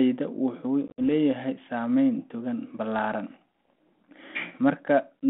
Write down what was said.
galleyda wuxuu leeyahay saameyn togan ballaaran. Marka